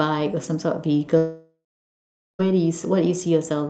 bike or some sort of vehicle where do you what do you see yourself